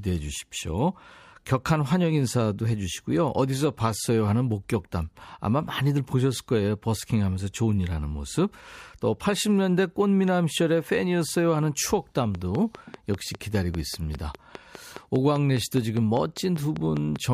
기대해 주십시오. 격한 환영 인사도 해주시고요. 어디서 봤어요 하는 목격담. 아마 많이들 보셨을 거예요. 버스킹 하면서 좋은 일 하는 모습. 또 80년대 꽃미남 시절의 팬이었어요 하는 추억담도 역시 기다리고 있습니다. 오광래 씨도 지금 멋진 두 분,